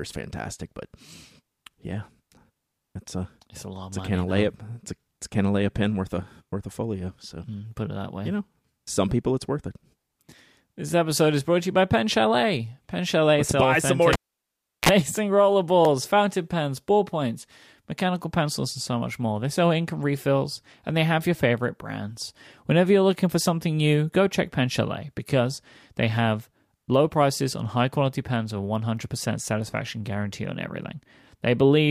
is fantastic. But yeah, it's a it's a lot. It's a Kanilea. It's a it's a Kanilea worth a worth a folio. So mm, put it that way. You know, some people it's worth it. This episode is brought to you by Pen Chalet. Pen Chalet sells buy some more Amazing rollerballs, fountain pens, ballpoints, mechanical pencils, and so much more. They sell ink and refills, and they have your favorite brands. Whenever you're looking for something new, go check Pen Chalet because they have low prices on high quality pens with 100% satisfaction guarantee on everything. They believe